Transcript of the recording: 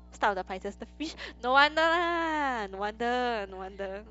start of the Pisces the fish no wonder lah no wonder no wonder